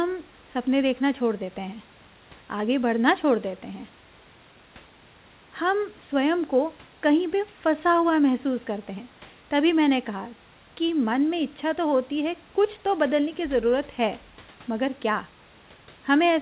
हम सपने देखना छोड़ देते हैं आगे बढ़ना छोड़ देते हैं हम स्वयं को कहीं पे फंसा हुआ महसूस करते हैं तभी मैंने कहा कि मन में इच्छा तो होती है कुछ तो बदलने की ज़रूरत है मगर क्या हमें ऐसा